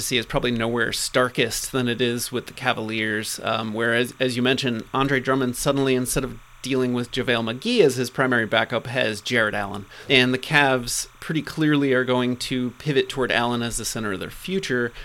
is probably nowhere starkest than it is with the Cavaliers. Um, whereas, as you mentioned, Andre Drummond suddenly, instead of dealing with JaVale McGee as his primary backup has Jarrett Allen. And the Cavs pretty clearly are going to pivot toward Allen as the center of their future,